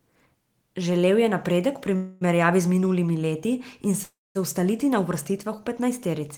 Želel je napredek v primerjavi z minulimi leti in se ustaliti na uvrstitvah v petnajsterici.